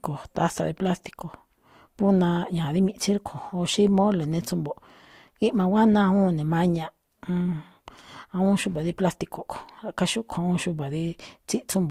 taza de plástico, phú naꞌña̱a̱ dí miꞌtsín rúꞌkho̱, o xí mole̱ꞌ netso mbo̱ꞌ gíꞌmá guáná awúun ne̱ maña̱ꞌ, ann, awúun xúba̱ dí plástico̱ kho̱, ra̱ꞌkhá xúꞌkho̱ awúun xúba̱ díí tsíꞌtsún